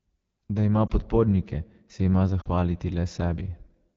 Da ima podpornike, se ima zahvaliti le sebi.